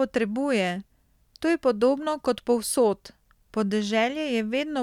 potrebuje, to je podobno kot povsod, podeželje je vedno